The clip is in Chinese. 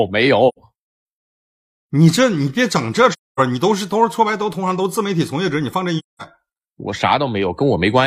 没有。你这，你别整这啊！你都是都是说白，都同行，都自媒体从业者，你放这音我啥都没有，跟我没关